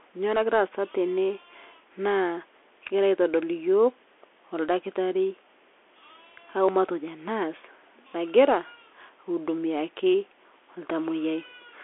kadoolta odakitari ogira airorie